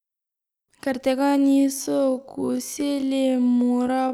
Ker tega niso okusili, Mura